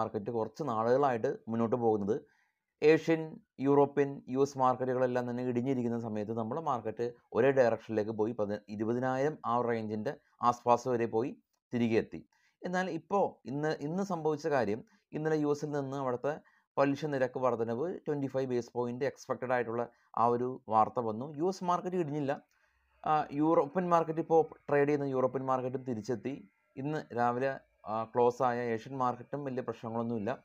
market കുറച്ച് നാളുകളായിട്ട് മുന്നോട്ട് പോകുന്നത് ഏഷ്യൻ യൂറോപ്യൻ യു എസ് മാർക്കറ്റുകളെല്ലാം തന്നെ ഇടിഞ്ഞിരിക്കുന്ന സമയത്ത് നമ്മൾ മാർക്കറ്റ് ഒരേ ഡയറക്ഷനിലേക്ക് പോയി പതി ഇരുപതിനായിരം ആ റേഞ്ചിൻ്റെ ആസ്പാസ് വരെ പോയി തിരികെ എത്തി എന്നാൽ ഇപ്പോൾ ഇന്ന് ഇന്ന് സംഭവിച്ച കാര്യം ഇന്നലെ യു എസിൽ നിന്ന് അവിടുത്തെ പലിശ നിരക്ക് വർധനവ് twenty five base point expected ആയിട്ടുള്ള ആ ഒരു വാർത്ത വന്നു യു എസ് മാർക്കറ്റ് ഇടിഞ്ഞില്ല യൂറോപ്യൻ മാർക്കറ്റ് ഇപ്പോൾ ട്രേഡ് ചെയ്യുന്ന യൂറോപ്യൻ മാർക്കറ്റും തിരിച്ചെത്തി ഇന്ന് രാവിലെ ക്ലോസ് ആയ ഏഷ്യൻ മാർക്കറ്റും വലിയ പ്രശ്നങ്ങളൊന്നുമില്ല